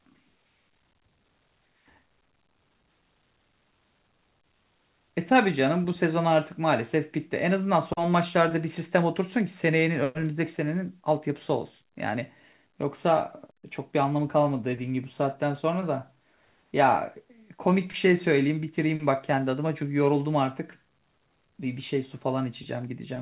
e tabii canım bu sezon artık maalesef bitti. En azından son maçlarda bir sistem otursun ki senenin önümüzdeki senenin altyapısı olsun. Yani yoksa çok bir anlamı kalmadı dediğin gibi bu saatten sonra da. Ya komik bir şey söyleyeyim bitireyim bak kendi adıma çünkü yoruldum artık. bir, bir şey su falan içeceğim gideceğim